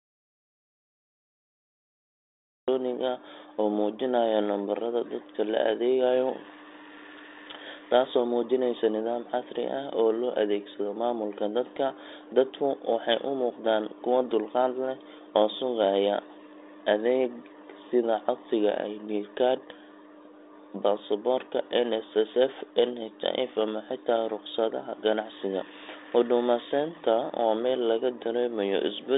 elektaroonik ah oo muujinaya nambarrada dadka la adeegayo, taasoo muujinaysa nidaam casri ah oo loo adeegsado maamulka dadka. Dadku waxay u muuqdaan kuwo dulqaad leh oo sugaya adeeg sida codsiga ID card, baasaboorka, NSSF, NHIF, ama xitaa rukhsadda ganacsiga. Huduma Centre waa meel laga dareemayo isbeddel